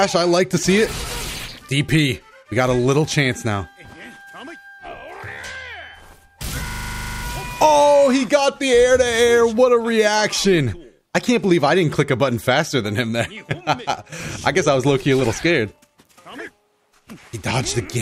I like to see it. DP. We got a little chance now. Oh, he got the air to air. What a reaction. I can't believe I didn't click a button faster than him there. I guess I was low-key a little scared. He dodged again.